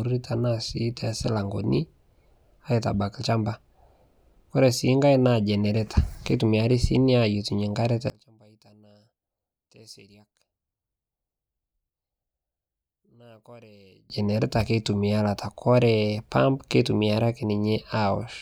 ashu sii tenaa toosilankeni aitabaiki olchamba ore sii enkae naa generator kitumiayari sii ina aayietu enkare tolchambai tenaa toosiriak naa ore generator kitumiari taata korre pump kitumiari sininye aaosh.